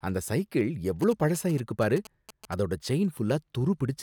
அந்த சைக்கிள் எவ்ளோ பழசாயிருக்கு பாரு. அதோட செயின் ஃபுல்லா துருப்